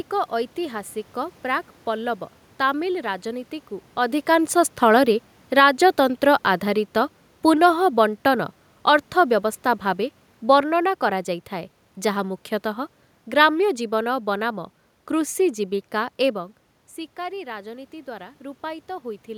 ଐତିହାସିକ ପ୍ରାକ୍ ପଲ୍ଲବ ତାମିଲ ରାଜନୀତିକୁ ଅଧିକାଂଶ ସ୍ଥଳରେ 'ରାଜତନ୍ତ୍ର ଆଧାରିତ ପୁନଃବଣ୍ଟନ ଅର୍ଥବ୍ୟବସ୍ଥା' ଭାବେ ବର୍ଣ୍ଣନା କରାଯାଇଥାଏ ଯାହା ମୁଖ୍ୟତଃ ଗ୍ରାମ୍ୟଜୀବନ ବନାମ କୃଷି ଜୀବିକା ଏବଂ ଶିକାରୀ ରାଜନୀତି ଦ୍ୱାରା ରୂପାୟିତ ହୋଇଥିଲା